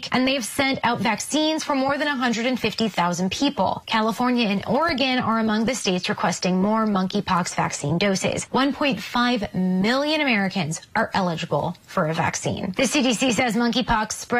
and they've sent out vaccines for more than 150,000 people. California and Oregon are among the states requesting more monkeypox vaccine doses. 1.5 million Americans are eligible for a vaccine. The CDC says monkeypox spreads